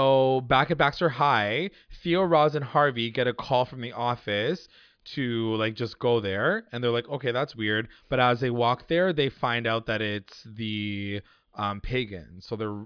so back at Baxter High, Theo, Roz, and Harvey get a call from the office to like just go there and they're like okay that's weird but as they walk there they find out that it's the um, pagans so they're